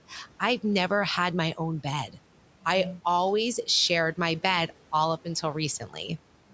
I've never had my own bed. I mm-hmm. always shared my bed all up until recently.